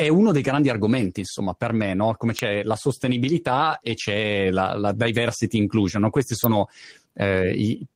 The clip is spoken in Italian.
è uno dei grandi argomenti, insomma, per me, no? come c'è la sostenibilità e c'è la, la diversity inclusion. No? Questi sono eh, i,